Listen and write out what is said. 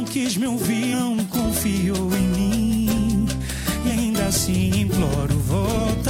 quis me ouvir, não confiou em mim. ainda assim imploro, volta,